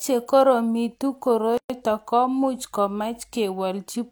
che koromitu koroito komuch komach kewolchi